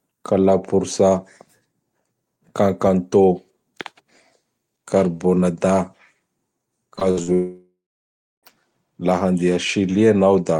Kalaporsa, Kankantô, Karbônada, Kazioela. Laha handeha a Sily anao da